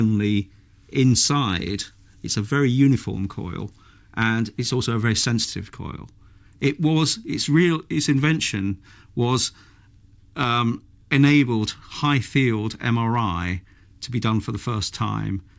evenly inside. It's a very uniform coil, and it's also a very sensitive coil. It was its real its invention was um, enabled high field MRI to be done for the first time